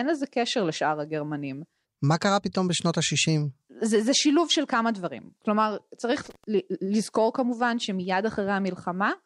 לזה קשר לשאר הגרמנים. מה קרה פתאום בשנות ה-60? זה, זה שילוב של כמה דברים. כלומר, צריך לזכור כמובן שמיד אחרי המלחמה,